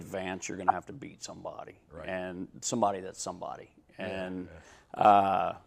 advance, you're going to have to beat somebody right. and somebody that's somebody. And yeah, uh,